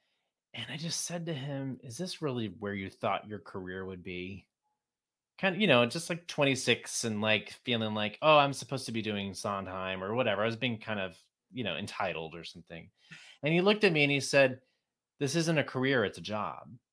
and I just said to him, Is this really where you thought your career would be? Kind of, you know, just like 26 and like feeling like, Oh, I'm supposed to be doing Sondheim or whatever. I was being kind of, you know, entitled or something. And he looked at me and he said, This isn't a career, it's a job.